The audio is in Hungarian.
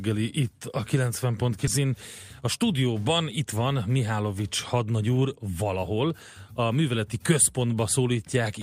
reggeli, itt a 90.9 Jazzin. A stúdióban itt van Mihálovics hadnagyúr valahol. A műveleti központba szólítják